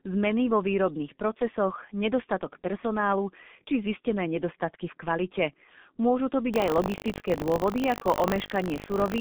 zmeny vo výrobných procesoch, nedostatok personálu či zistené nedostatky v kvalite. Môžu to byť aj logistické dôvody ako omeškanie surovín,